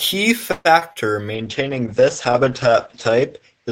key factor maintaining this habitat type